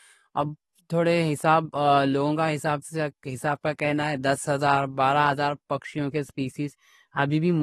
لوگوں کا حساب کا کہنا ہے دس ہزار بارہ ہزار پکشیوں کے سپیسیز ابھی بھی